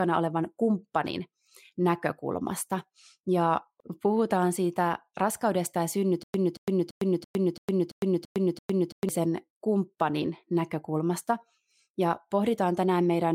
olevan kumppanin näkökulmasta. Ja puhutaan siitä raskaudesta ja synnytyksestä sen kumppanin näkökulmasta. Ja pohditaan tänään meidän